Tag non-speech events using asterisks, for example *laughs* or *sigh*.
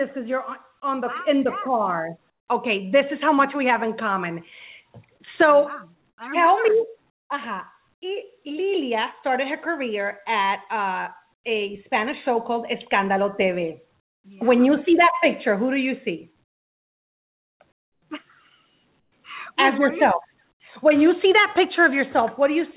this because you're on, on the in the car. Okay, this is how much we have in common. So wow. tell me, uh-huh, Lilia started her career at uh, a Spanish show called Escándalo TV. Yeah. When you see that picture, who do you see? *laughs* As yourself. When you see that picture of yourself, what do you see?